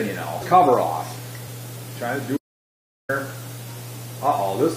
you know. cover off. I'm trying to do here. Uh-oh, this